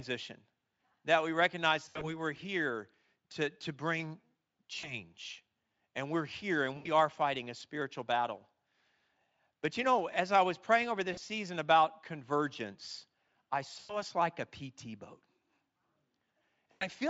transition that we recognized that we were here to, to bring change. And we're here and are fighting a spiritual battle. But you know, as I was praying over this season about convergence, I saw us like a PT boat. feel